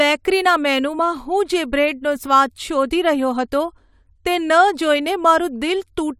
બેકરીના મેનૂમાં હું જે બ્રેડનો સ્વાદ શોધી રહ્યો હતો તે ન જોઈને મારું દિલ તૂટી